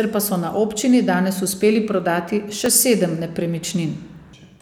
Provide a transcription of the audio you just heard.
pa so na občini danes uspeli prodati še sedem nepremičnin.